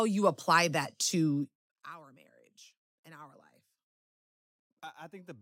you apply that to our marriage and our life i think the